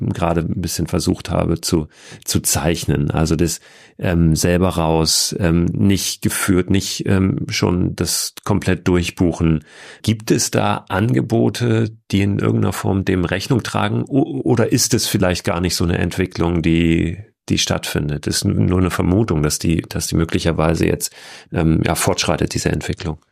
gerade ein bisschen versucht habe zu, zu zeichnen. Also das ähm, selber raus, ähm, nicht geführt, nicht ähm, schon das komplett durchbuchen. Gibt es da Angebote, die in irgendeiner Form dem Rechnung tragen? O oder ist es vielleicht gar nicht so eine Entwicklung, die die stattfindet. Das ist nur eine Vermutung, dass die, dass die möglicherweise jetzt ähm, ja, fortschreitet, diese Entwicklung.